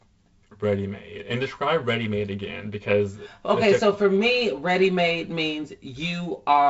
Ready made. And describe ready made again because. Okay, took... so for me, ready made means you